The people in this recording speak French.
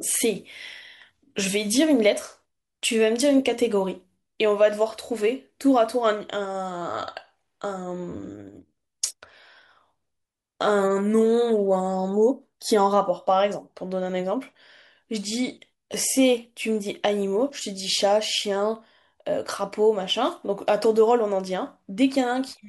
c'est je vais dire une lettre, tu vas me dire une catégorie, et on va devoir trouver tour à tour un, un, un, un nom ou un mot qui est en rapport. Par exemple, pour te donner un exemple, je dis c'est, tu me dis animaux, je te dis chat, chien, euh, crapaud, machin. Donc à tour de rôle, on en dit un. Dès qu'il y en a un qui,